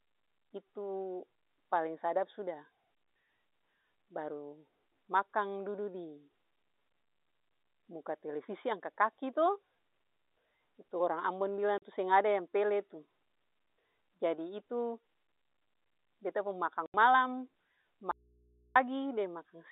Itu paleng sadap suda, baru makang dudu dimuka televisi angka kaki to, itu orang ambon bilang seng ada yang pele tuh. Jadi itu beta pung makang malam, pagi, deng makang